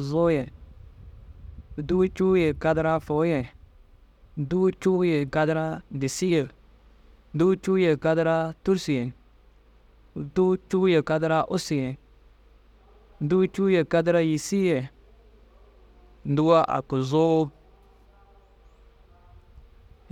tuzoo ye, dûu cûu ye kadara fôu ye, dûu cûu ye kadara disii ye, dûu cûu ye kadara tûrusu ye, dûu cûu ye kadara ussu ye, dûu cûu ye kadara yîsii ye, dûwa aguzuu.